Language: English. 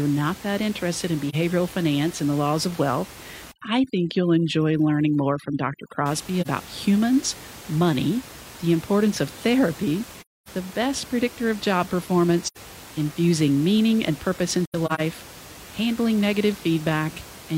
not that interested in behavioral finance and the laws of wealth, I think you'll enjoy learning more from Dr. Crosby about humans, money, the importance of therapy, the best predictor of job performance, infusing meaning and purpose into life, handling negative feedback, and